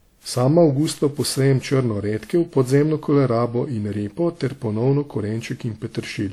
Sama avgusta posejem črno redkev, podzemno kolerabo in repo ter ponovno korenček in peteršilj.